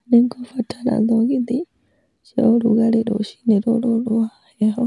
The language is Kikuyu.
Nĩngũbatara thogithi cia ũrugarĩ rũcinĩ rũrũ rũa heho